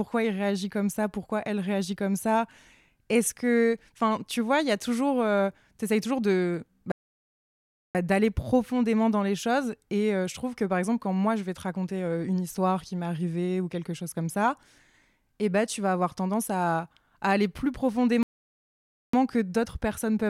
pourquoi il réagit comme ça, pourquoi elle réagit comme ça. Est-ce que, enfin, tu vois, il y a toujours, euh, t'essayes toujours de bah, d'aller profondément dans les choses. Et euh, je trouve que par exemple, quand moi je vais te raconter euh, une histoire qui m'est arrivée ou quelque chose comme ça, et eh ben tu vas avoir tendance à, aller plus profondément que d'autres personnes peuvent